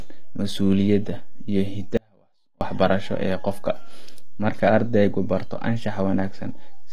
masuuliyadda, iyo hiddaha waxbarasho ee qofka. Marka ardaygu barto anshaxa wanaagsan